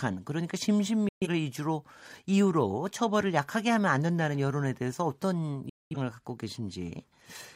그러니까 심신미약을 이주로 이유로 처벌을 약하게 하면 안 된다는 여론에 대해서 어떤 입장을 갖고 계신지